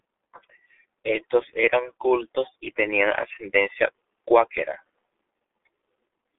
Estos eran cultos y tenían ascendencia cuáquera.